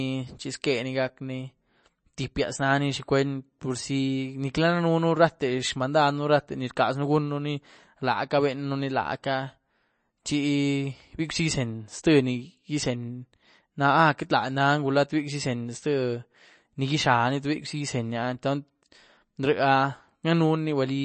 ni, chi zqué ni gac' ni, tipiáz nani, xicwuengi. pur zi nic'la danën rate xmandadú, rate ni rcaznu gunën ni, laca benën ni, laca, chi tïébicw' zi izeny zté ni gyízeny náh áh queity ladi ni nan, gula tïébicw' zi izeny zté ni gíxani, tïébicw' zi izeny áh, ryë' áh danën ni bali